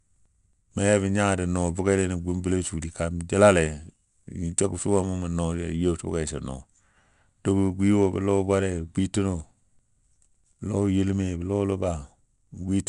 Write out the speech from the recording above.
Na ya nya jə nɔɔ bʊgele nən gumblɔ sulli kan jəlale n jəg suwa mɔ mun nɔ yeo we sən nɔ, duk bə gwiwo bə lɔbware gwitinɔ, bə lɔyulme, lɔluba bə gwitəgo